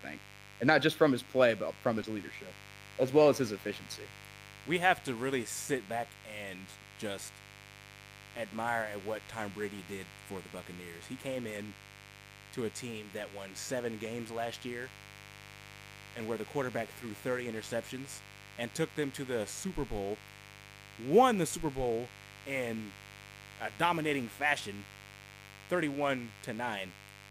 think. And not just from his play, but from his leadership as well as his efficiency. We have to really sit back and just admire at what Tom Brady did for the Buccaneers. He came in to a team that won 7 games last year and where the quarterback threw 30 interceptions and took them to the Super Bowl, won the Super Bowl in a dominating fashion, 31 to 9